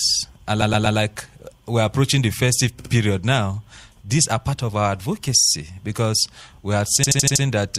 are like we're approaching the festive period now, these are part of our advocacy because we have seen that